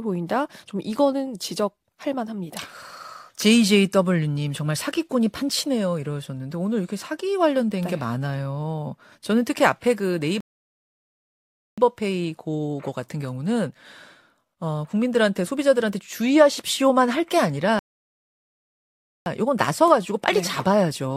보인다. 좀 이거는 지적. 할 만합니다. JJW님 정말 사기꾼이 판치네요 이러셨는데 오늘 이렇게 사기 관련된 네. 게 많아요. 저는 특히 앞에 그 네이버페이 고거 같은 경우는 어, 국민들한테 소비자들한테 주의하십시오만 할 게 아니라 이건 나서 가지고 빨리 네. 잡아야죠.